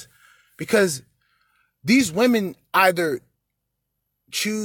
because these women either choose